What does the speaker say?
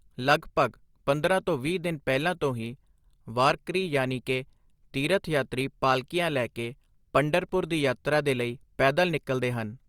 ਲਗਭਗ ਪੰਦਰਾਂ ਤੋ ਵੀਹ ਦਿਨ ਪਹਿਲਾਂ ਤੋ ਹੀ ਵਾਰਕਰੀ ਯਾਨੀਕੇ ਤੀਰਥ ਯਾਤਰੀ ਪਾਲਕੀਆਂ ਲੈ ਕੇ ਪੰਢਰਪੁਰ ਦੀ ਯਾਤਰਾ ਦੇ ਲਈ ਪੈਦਲ ਨਿਕਲਦੇ ਹਨ।